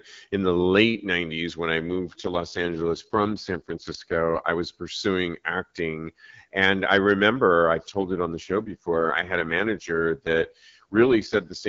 in the late 90s when i moved to los angeles from san francisco i was pursuing acting and i remember i've told it on the show before i had a manager that really said the